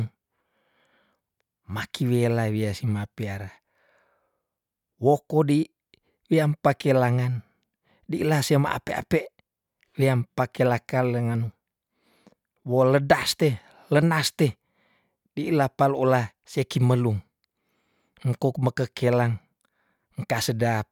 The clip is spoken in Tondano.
maki wela wia si mapiara woko dei yang pakelangan dei la seamaapeape weampakelaka lengan woledaste lenaste dei lapaloola sei kimelung ngkukmakekelang ntasedap